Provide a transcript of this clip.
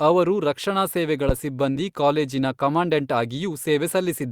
ಅವರು ರಕ್ಷಣಾ ಸೇವೆಗಳ ಸಿಬ್ಬಂದಿ ಕಾಲೇಜಿನ ಕಮಾಂಡೆಂಟ್ ಆಗಿಯೂ ಸೇವೆ ಸಲ್ಲಿಸಿದ್ದರು.